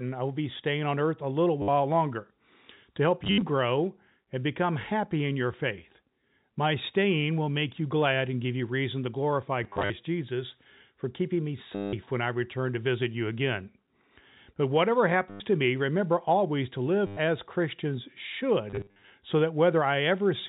I will be staying on earth a little while longer to help you grow and become happy in your faith. My staying will make you glad and give you reason to glorify Christ Jesus for keeping me safe when I return to visit you again. But whatever happens to me, remember always to live as Christians should, so that whether I ever see